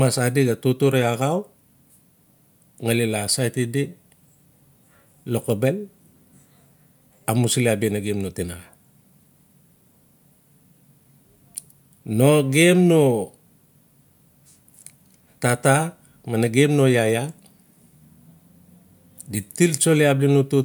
mas adi xa totore axau ngali la asaiti di lokobel amusili abia nagem no tinaxa. Nagem no tata ma nagem no iaia di tiltsoli no